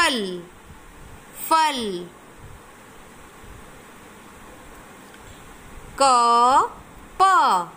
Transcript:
फल फल क प